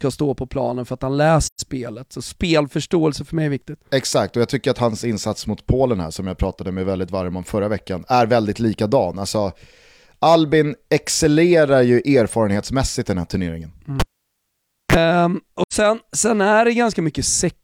ska stå på planen, för att han läser spelet. Så spelförståelse för mig är viktigt. Exakt, och jag tycker att hans insats mot Polen här, som jag pratade med väldigt varm om förra veckan, är väldigt likadan. Alltså, Albin excellerar ju erfarenhetsmässigt den här turneringen. Mm. Um, och sen, sen är det ganska mycket sexer.